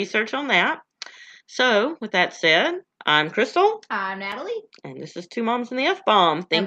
research on that. So, with that said, I'm Crystal. I'm Natalie. And this is Two Moms and the F Bomb. Thank